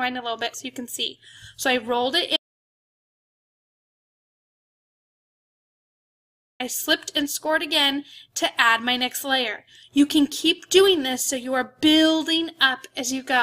rewind a little bit so you can see. So I rolled it in I slipped and scored again to add my next layer. You can keep doing this so you are building up as you go.